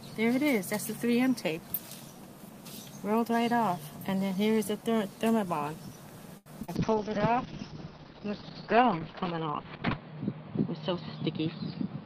There it is, that's the 3M tape. Rolled right off. And then here's the therm I pulled it off, look, gum coming off. It was so sticky.